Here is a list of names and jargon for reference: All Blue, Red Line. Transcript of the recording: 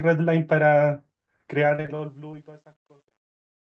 Red Line para crear el All Blue y todas esas cosas.